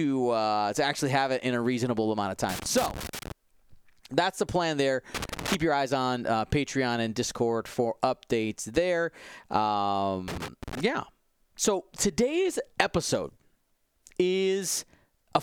to uh, to actually have it in a reasonable amount of time. So that's the plan there. Keep your eyes on uh, Patreon and Discord for updates there. Um, yeah, so today's episode is a